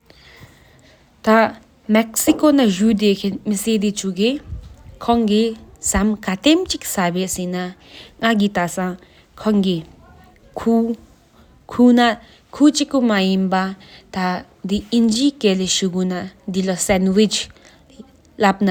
ཐ་ མེཀསི་ཀོ་ན ཇུའུ དེ ཧེ་ཁེན་ མེ་སི བདེ་ཆོ་གི སམ ཁ་ཐེམ ཆི ཁོ་ངོ ཀེཔོ ས་ཇིན་ཧེ་པོ དུ་ སེ་ན ང་གི ཏ་ས་ཁོ་ངི་ཁུ་དེ